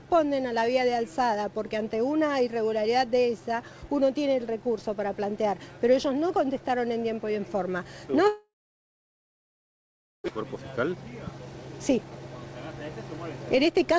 corresponden a la vía de alzada, porque ante una irregularidad de esa uno tiene el recurso para plantear. Pero ellos no contestaron en tiempo y en forma. no cuerpo fiscal? Sí. En este